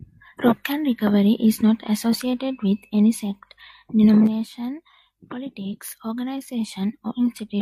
Rock and Recovery is not associated with any sect, denomination, politics, organization or institution.